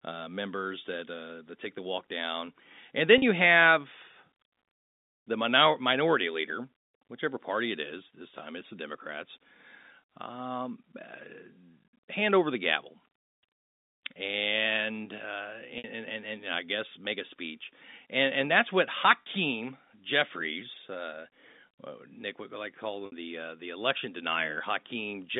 uh, members that uh, that take the walk down, and then you have the minor- minority leader, whichever party it is. This time, it's the Democrats. Um, hand over the gavel and, uh, and, and, and I guess make a speech, and and that's what Hakeem Jeffries, uh, Nick what like call him the uh, the election denier, Hakeem